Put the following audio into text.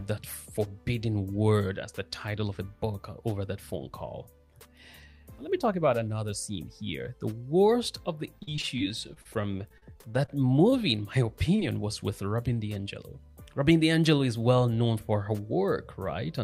that forbidden word as the title of a book over that phone call. Let me talk about another scene here. The worst of the issues from that movie, in my opinion, was with Robin DiAngelo. Robin DiAngelo is well known for her work, right,